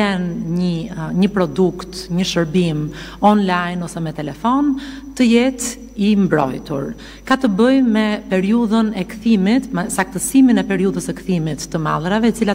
blen një produkt, një shërbim online ose me telefon, të jetë i mbrojtur. Ka të bëj me periudhën e këthimit, saktësimin e periudhës e këthimit të madhërave, cila